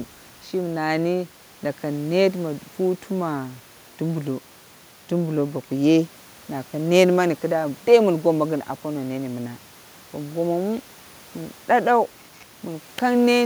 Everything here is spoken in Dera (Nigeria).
Shimi nanu na kang net ma hutu ma dumbulo dumbulo boku ye na kang net mani kidawa min gomma yin apono nene mina bom gomomu min dadau min kang net